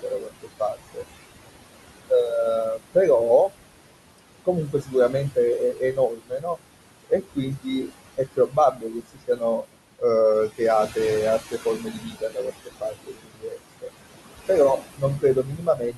da qualche parte. Eh, però comunque sicuramente è, è enorme, no? E quindi è probabile che si siano eh, create altre forme di vita da qualche parte nell'universo. Però non credo minimamente